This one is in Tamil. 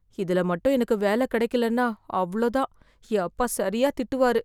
இதுல மட்டும் எனக்கு வேல கிடைக்கலனா அவ்வளவுதான் என் அப்பா சரியா திட்டுவாரு.